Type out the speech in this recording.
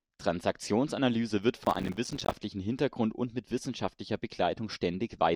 Transaktionsanalyse wird vor einem wissenschaftlichen Hintergrund und mit wissenschaftlicher Begleitung ständig